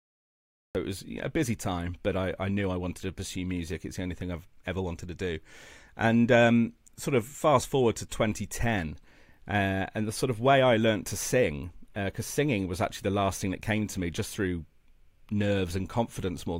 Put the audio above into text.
it was a busy time, but I, I, knew I wanted to pursue music. It's the only thing I've ever wanted to do. And um, sort of fast forward to 2010, uh, and the sort of way I learnt to sing, because uh, singing was actually the last thing that came to me just through nerves and confidence more